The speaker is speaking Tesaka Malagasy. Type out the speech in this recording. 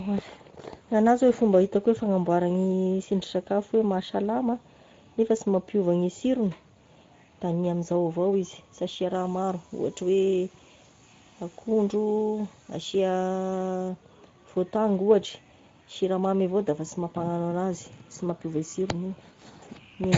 Gn'agnahy zao ny fomba hitako hoe fagnamboaragny sindrisakafo hoe mahasalama nefa sy mampiova gne sirony, da hagny amin'izao avao izy sy hasia raha maro, ohatry hoe akondro, asia voatango ohatry, siramamy avao defa sy mampagnano anazy sy mampiova e sirogny io.